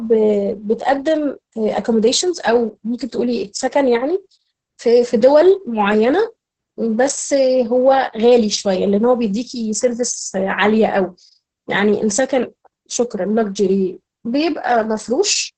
ب... بتقدم accommodations او ممكن تقولي سكن يعني في في دول معينه بس هو غالي شويه لان هو بيديكي سيرفيس عاليه قوي يعني السكن شكرا لكجري بيبقى مفروش